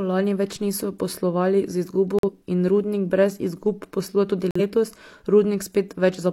lani več niso poslovali z izgubo in rudnik brez izgub posluje tudi letos, rudnik spet več